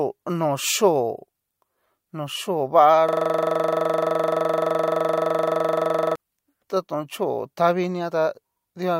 no yo'ó, no yo'ó va taton chó tavinia ta dikuan